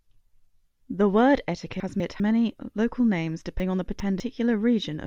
The word etiquette has many local names depending on the particular region of